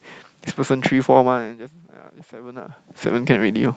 this person three four mah then just ah just seven ah seven can already lor